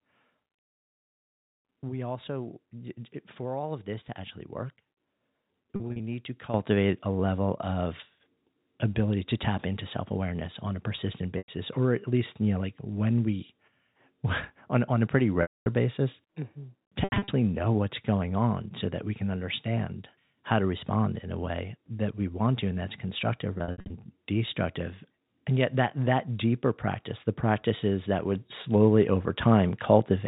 we also, for all of this to actually work, we need to cultivate a level of ability to tap into self awareness on a persistent basis, or at least, you know, like when we, on, on a pretty regular basis, mm-hmm. to actually know what's going on so that we can understand how to respond in a way that we want to and that's constructive rather than destructive and yet that that deeper practice the practices that would slowly over time cultivate